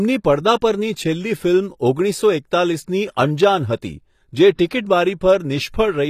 તેમની પડદા પરની છેલ્લી ફિલ્મ ઓગણીસસો એકતાલીસની ફિલ્મ અંજાન હતી, જે ટિકીટ બારી પર નિષ્ફળ રહી